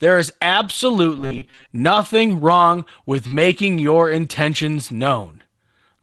there is absolutely nothing wrong with making your intentions known.